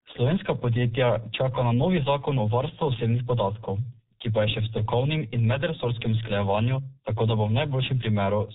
Slovenska podjetja čakajo na novi zakon o varstvu osebnih podatkov, ki pa je še v strokovnem in medresorskem usklajevanju, tako da bo v najboljšem primeru